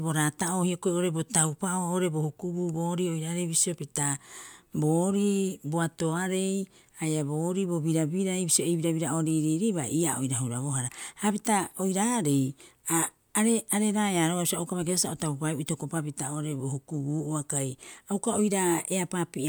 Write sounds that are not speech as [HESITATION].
bo raata'oo hioko'i oo'ore bo taupa'oo oo'ore bo hukubuu boorii oiraarei bisio pita, boorii boatoarei haia boorii bo birabirai bisio ei birabira'oo riiriiriiibaa ia a oira hurabohara. Hapita oiraarei [HESITATION] areraeaa rogaa bisio auka bai kasibaa sa o taupaeeu itokopapita oo'ore bo hukubuu'ua, kai a uka oiraae eapaa